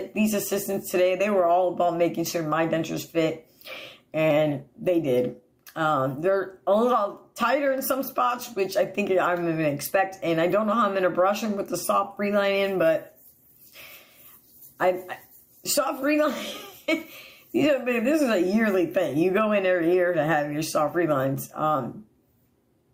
These assistants today, they were all about making sure my dentures fit, and they did. Um, they're a little tighter in some spots, which I think I'm going to expect. And I don't know how I'm going to brush them with the soft reline in, but I, soft reline, these are, this is a yearly thing. You go in every year to have your soft relines. Um,